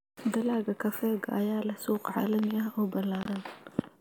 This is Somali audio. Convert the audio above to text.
Dalagga kafeega ayaa leh suuq caalami ah oo ballaaran.